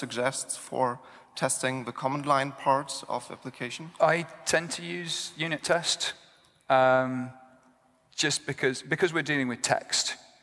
suggest for testing the command line part of application? I tend to use unit test um, just because, because we're dealing with text,